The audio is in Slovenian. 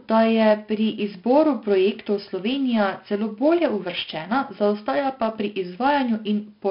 da je pri izboru projektov Slovenija celo bolje uvrščena, zaostaja pa pri izvajanju in